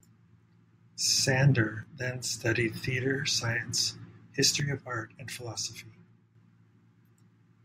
Sander then studied theatre science, history of art and philosophy.